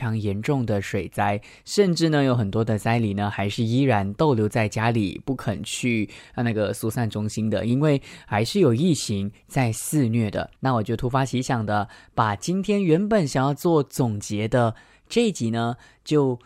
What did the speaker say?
常严重的水灾。甚至呢，有很多的灾民呢，还是依然逗留在家里不肯去啊那个疏散中心的，因为还是有疫情。在肆虐的，那我就突发奇想的，把今天原本想要做总结的这集呢，就